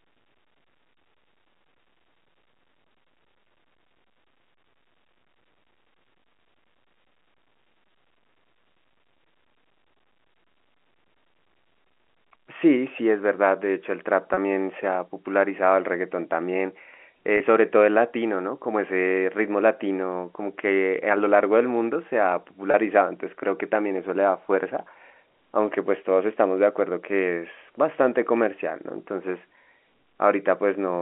Sí, sí, es verdad. De hecho, el trap también se ha popularizado, el reggaetón también, eh, sobre todo el latino, ¿no? Como ese ritmo latino, como que a lo largo del mundo se ha popularizado. Entonces creo que también eso le da fuerza, aunque pues todos estamos de acuerdo que es bastante comercial, ¿no? Entonces, ahorita pues